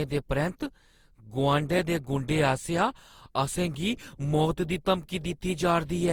दे परैंत्त गुआंढै दे गुंडे आसेआ असें गी मौता दी धमकी दित्ती जा 'रदी